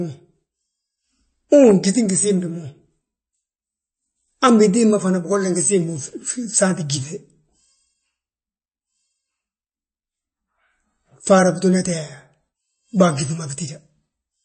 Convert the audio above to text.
mo, uuŋ gyíŧi ngi siimdi mo. Han bintimbi ma bigolla ngi siim mo saanti gyíŧe, fara bitoona to yaa, bàa gyíŧi ma bitída.